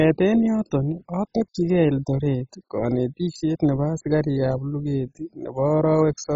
Kong'eten yoton otokyigei Eldoret konetisyet nebo asikarikab luget nebo orowek